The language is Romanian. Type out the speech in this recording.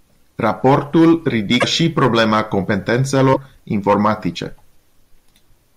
Raportul ridică și problema competențelor informatice.